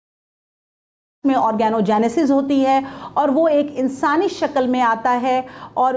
बच्चे के body parts में ऑर्गेनोजेनेसिस होती है और वो एक इंसानी शक्ल में आता है और